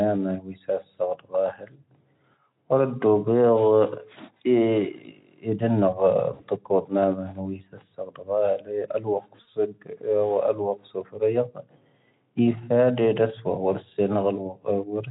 ⵏⴰⵎⴰⵏ ⵡⵉⵙⴰ ⵙⴰⵙⴰⴷ ⴳⵀⴰⵀⴻⵍ. ⵡⴰⵔⴰⴷ ⴷoⴱⵍⴻⴻⵍ ⴻ ⴻⴷⵉⵏⵏⴰ ⴳⵀⴰ ⴷⵀⵓⴽoⴷ ⵏⴰⵎⴰⵏ ⵡⵉⵙⴰ ⵙⴰⵙⴰⴷ ⴳⵀⴰⵀⴻⵍ. ⴰⵍ ⵡⴰⴽⵙoⴼ ⵔⴻⵢⴰⴷ. ⵉ ⴼⴰⴷⴻ ⴷⴰⵙⵡⴰ ⵡⴰⵔⴻⵙⴻⵏⴰ. ⴰⴷⵀⵓⴽoⴷ ⵏⴰⵎⴰⵏ